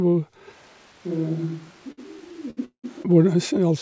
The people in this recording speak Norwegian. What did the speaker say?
hvor hvor det s altså